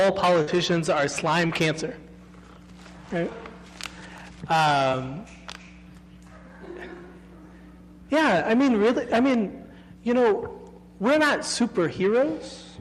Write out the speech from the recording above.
All Politicians Are Slime Cancer. Right? Um, yeah, I mean, really, I mean, you know, we're not superheroes.